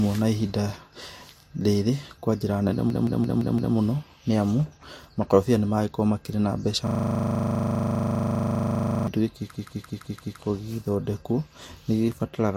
na ihinda rĩrĩ kwa njĩra nene mũno nĩ amu makorobia nĩ maragĩkorwo makĩrĩ na mbeca kĩndũ gĩkĩ gĩkorwo gĩgĩthondekwo nĩ gĩbataraga